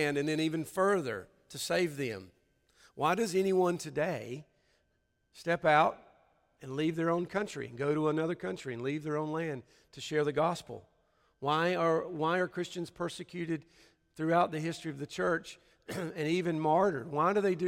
and then even further to save them? Why does anyone today step out and leave their own country and go to another country and leave their own land to share the gospel? Why are, why are Christians persecuted throughout the history of the church and even martyred. Why do they do